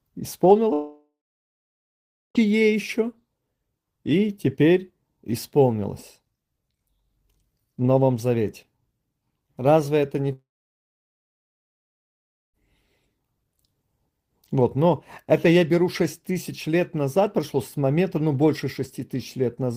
исполнилось, бытие еще, и теперь исполнилось в Новом Завете. Разве это не Вот, но это я беру 6 тысяч лет назад, прошло с момента, ну, больше 6 тысяч лет